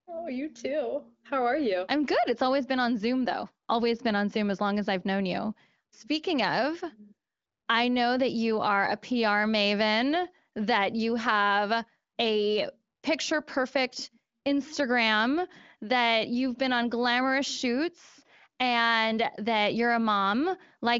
Oh, you too. How are you? I'm good. It's always been on Zoom, though. Always been on Zoom as long as I've known you. Speaking of, I know that you are a PR maven, that you have a picture perfect Instagram, that you've been on glamorous shoots and that you're a mom like